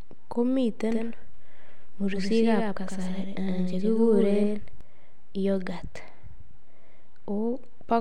komten mursikab kasari anan chekikuren yoghurt oo bo